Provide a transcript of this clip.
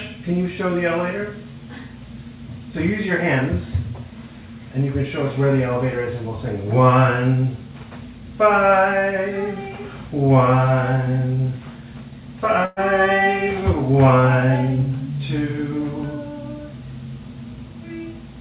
Can you show the elevator? So use your hands, and you can show us where the elevator is, and we'll sing one, five, one, five, one, two,